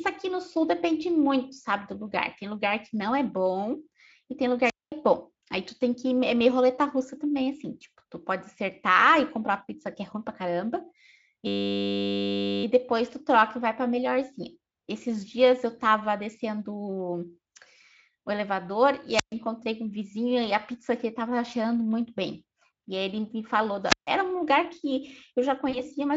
aqui no sul depende muito, sabe, do lugar. Tem lugar que não é bom e tem lugar bom. Aí tu tem que, é meio roleta russa também, assim, tipo, tu pode acertar e comprar uma pizza que é ruim pra caramba e depois tu troca e vai pra melhorzinha. Esses dias eu tava descendo o elevador encontrei com um vizinho e a pizza que ele tava cheirando muito bem. E aí ele me falou, da... era um lugar que eu já conhecia, mas